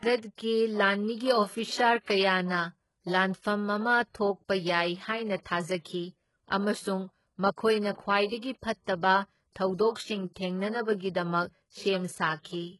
ꯚꯥꯔꯠꯀꯤ ꯂꯥꯟꯃꯤꯒꯤ ꯑꯣꯐꯤꯁꯥꯔ ꯀꯌꯥꯅ ꯂꯥꯟꯐꯝ ꯑꯃ ꯊꯣꯛꯄ ꯌꯥꯏ ꯍꯥꯢꯅ ꯊꯥꯖꯈꯤ, ꯑꯃꯁꯨꯡ ꯃꯈꯣꯏꯅ ꯈ꯭ꯋꯥꯏꯗꯒꯤ ꯐꯠꯇꯕ ꯊꯧꯗꯣꯛꯁꯤꯡ ꯊꯦꯡꯅꯅꯕꯒꯤꯗꯃꯛ ꯁꯦꯝ ꯁꯥꯈꯤ꯫